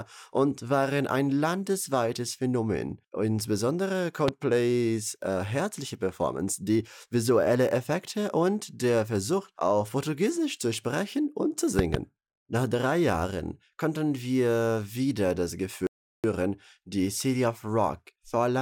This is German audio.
und waren ein landesweites Phänomen. Insbesondere Codeplays äh, herzliche Performance, die visuelle Effekte und der Versuch, auf Portugiesisch zu sprechen und zu singen. Nach drei Jahren konnten wir wieder das Gefühl spüren, die City of Rock voller